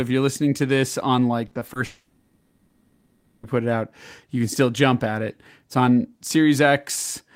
if you're listening to this on like the first put it out, you can still jump at it. It's on Series X